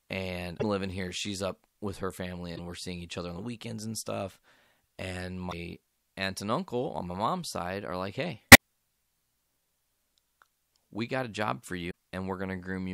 and living here. She's up with her family, and we're seeing each other on the weekends and stuff. And my aunt and uncle on my mom's side are like, "Hey, we got a job for you and we're going to groom you